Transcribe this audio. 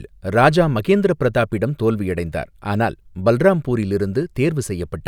ராஜா மகேந்திர பிரதாப்பிடம் தோல்வியடைந்தார், ஆனால் பல்ராம்பூரில் இருந்து தேர்வு செய்யப்பட்டார்.